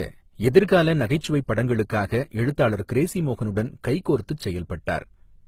எதிர்கால நகைச்சுவைப் படங்களுக்காக எழுத்தாளர் கிரேஸி மோகனுடன் கைகோர்த்துச் செயல்பட்டார்.